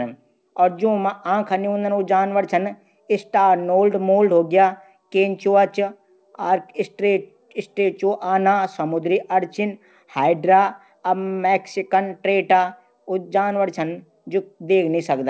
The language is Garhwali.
जू मां आखां नी हूदन स्टारनोल्ड, केंचुआ, च स्टेजोआना हाइड्रा मैकिकन ट्रैटा ऊ जानवर छन जू देखी नी सकदन।